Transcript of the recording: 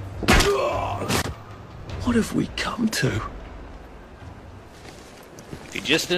What have we come to? If you just